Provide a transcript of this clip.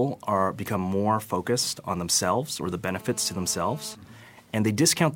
are become more focused on themselves or the benefits to themselves, and they discount